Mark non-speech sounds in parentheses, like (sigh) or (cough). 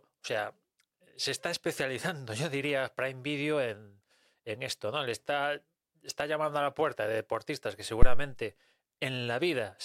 o sea, se está especializando, (laughs) yo diría, Prime Video en, en esto, ¿no? Le está está llamando a la puerta de deportistas que seguramente en la vida